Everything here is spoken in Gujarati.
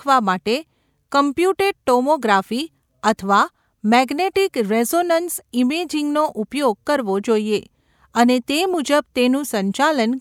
ઓળખવા માટે કોમ્પ્યુટેડ ટોમોગ્રાફી અથવા મેગ્નેટિક રેઝોનન્સ ઇમેજિંગનો ઉપયોગ કરવો જોઈએ અને તે મુજબ તેનું સંચાલન